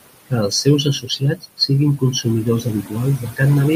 Que els seus associats siguin consumidors habitual de cànnabis